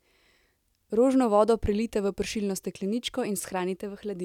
Rožno vodo prelijte v pršilno stekleničko in shranite v